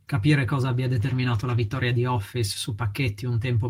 Capire cosa abbia determinato la vittoria di Office su pacchetti un tempo